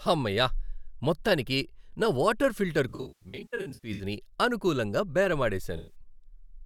హమ్మయ్య, మొత్తానికి నా వాటర్ ఫిల్టర్కు మైంటెనెన్స్ ఫీజుని అనుకూలంగా బేరమాడేశాను.